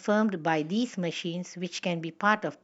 confirmed by these machines which can be part of